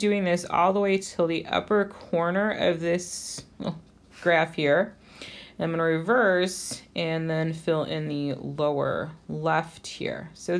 doing this all the way till the upper corner of this graph here. I'm gonna reverse and then fill in the lower left here. So